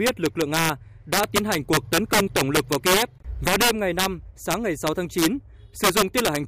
biết lực lượng Nga đã tiến hành cuộc tấn công tổng lực vào Kiev vào đêm ngày 5, sáng ngày 6 tháng 9, sử dụng tên lửa hành